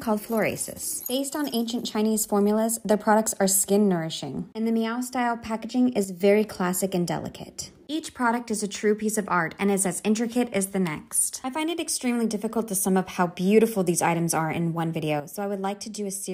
called Florasis. Based on ancient Chinese formulas, their products are skin nourishing, and the Miao style packaging is very classic and delicate. Each product is a true piece of art and is as intricate as the next. I find it extremely difficult to sum up how beautiful these items are in one video, so I would like to do a